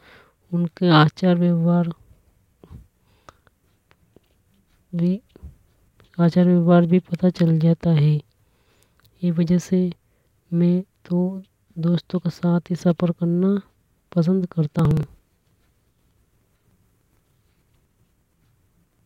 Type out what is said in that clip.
उनके आचार व्यवहार भी आचार व्यवहार भी पता चल जाता हे। ई वजह से में तो दोस्तो के साथ ही सफर करना पसंद करता हूं।